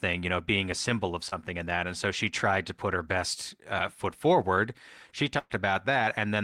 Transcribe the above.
you know, being a symbol of something in that. And so she tried to put her best uh, foot forward. She talked about that. And then